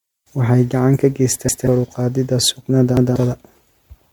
Waxay gacan ka geystaan ??kor u qaadida sugnaanta cuntada.